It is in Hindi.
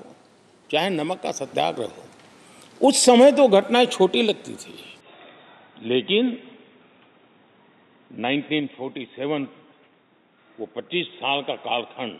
चाहे नमक का सत्याग्रह हो उस समय तो घटनाएं छोटी लगती थी लेकिन 1947 वो 25 साल का